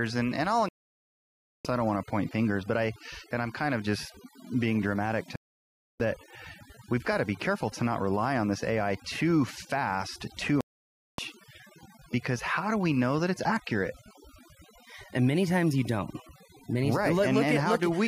And, and I'll I don't want to point fingers, but I, and I'm kind of just being dramatic to that we've got to be careful to not rely on this AI too fast, too because how do we know that it's accurate? And many times you don't. Many right. Look, and, look and at, how look, do we?